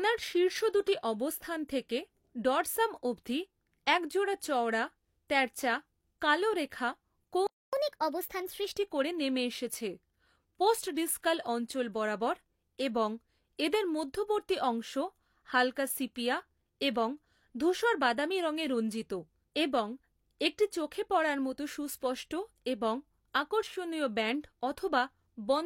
শীর্ষ দুটি অবস্থান থেকে ডর্সাম অবধি একজোড়া চওড়া তেরচা কালো রেখা কৌণিক অবস্থান সৃষ্টি করে নেমে এসেছে পোস্টডিসকাল অঞ্চল বরাবর এবং এদের মধ্যবর্তী অংশ হালকা সিপিয়া এবং ধূসর বাদামী রঙে রঞ্জিত এবং একটি চোখে পড়ার মতো সুস্পষ্ট এবং আর্কষনীয় ব্যান্ড অথবা